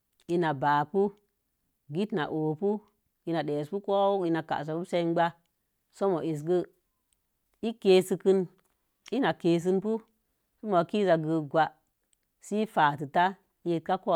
Ina ba pu, git na o̱o pu, ina kasapu sembwa, i kesə kən, ina kesən pu sə mo kiz a gə gwa. Síí fateta, i